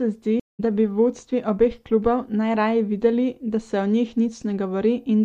se zdi, da bi vodstvi obeh klubov najraje videli, da se o njih nič ne govori in